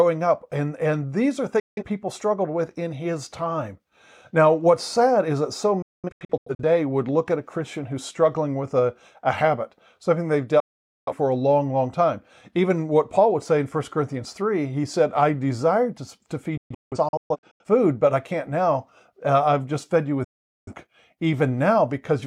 growing up. And, and these are things people struggled with in his time. Now, what's sad is that so many people today would look at a Christian who's struggling with a, a habit, something they've dealt for a long, long time. Even what Paul would say in 1 Corinthians 3, he said, I desired to, to feed you with solid food, but I can't now. Uh, I've just fed you with even now because